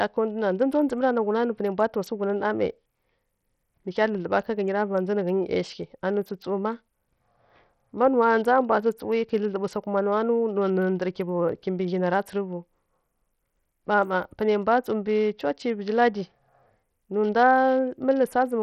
kaw ndu na, dǝ ndzondzǝ mǝ tana nǝ ghuna nǝ panai mbwa taw swi ghun namai. Nǝ hya dlǝdlǝɓǝ ká ghǝnyi ra vandza nǝ ghǝnyi ˈyashighǝ. Anuwai tsǝtsǝw má, má nuwa ndza mbwa tsǝtsǝwi. Ƙhǝ dlǝdlǝɓǝ swa kuma nuwa kimbǝ ghyi na ndǝrǝ nara tsǝrǝvǝw. Ɓa mma panai mbwa tsǝw mbǝ coci vǝzhi ladi, nǝ ndwa mǝlǝ swa zǝmǝ